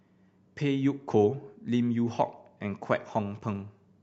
Phey Yew Kok Lim Yew Hock and Kwek Hong Png